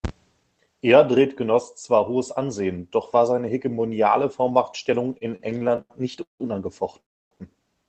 Eadred genoss zwar hohes Ansehen, doch war seine hegemoniale Vormachtstellung in England nicht unangefochten.